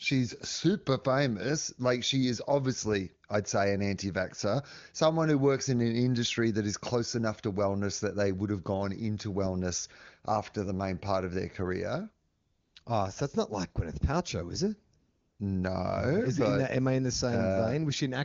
She's super famous. Like, she is obviously, I'd say, an anti vaxxer, someone who works in an industry that is close enough to wellness that they would have gone into wellness after the main part of their career. Oh, so that's not like Gwyneth Paltrow, is it? No. Is but, it in the, am I in the same uh, vein? Was she an